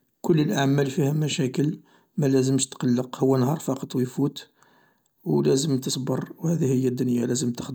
كل الأعمال فيها مشاكل مالازمش تقلق، هو نهار فقط و يفوت و لازم تصبر و هاذي هي دنيا لازم